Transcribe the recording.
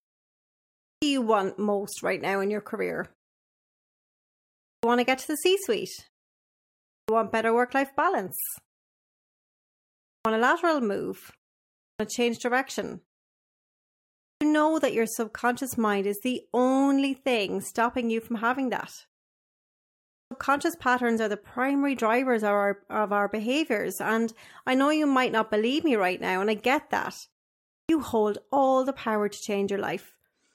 you want most right now in your career? want to get to the C suite? want better work life balance? want a lateral move? Do want to change direction? you know that your subconscious mind is the only thing stopping you from having that? subconscious patterns are the primary drivers of our, of our behaviors. And I know you might not believe me right now, and I get that, you hold all the power to change your life